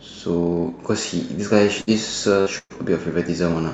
so cause he this guy this sir show a bit of favoritism one